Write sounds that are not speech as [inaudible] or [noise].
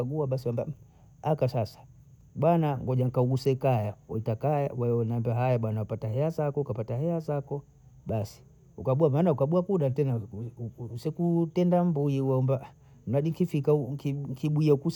wakagua basi wamba [hesitation] haka sasa bana ngoja nikauguse ikaya waita kaya waonambia haya bana pata hea zako kapata hea zako, basi ukambiwa mwana ukabuha kuda tena [hesitation] usiku tenda mbui waomba [hesitation] mladi kifika [hesitation] kibuye ku